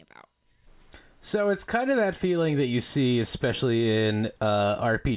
about? So, it's kind of that feeling that you see, especially in uh,